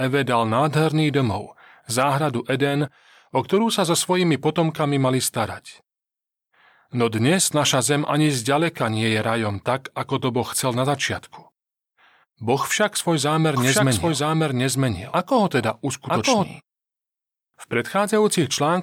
Eve dal nádherný domov, záhradu Eden, o ktorú sa so svojimi potomkami mali starať. No dnes naša zem ani zďaleka nie je rajom tak, ako to Boh chcel na začiatku. Boh však svoj zámer nezmenil. Ako ho teda uskutoční? V predchádzajúcich článkoch